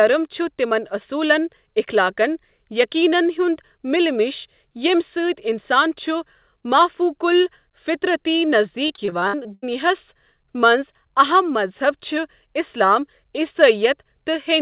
دَرٕم چھُ تِمَن اوٚصولن، اخلاقن، یٔقیٖنن ہنٛد مِلہ مِش یم سٕتی اِنسان چھ مافوقل الفِطرَتی نَزریٖک یوان دُنیاہَس مَنٛز اَہَم مذہب چھ اسلام، عیٖسٲییَتھ، تہٕ ہؠنٛدؠ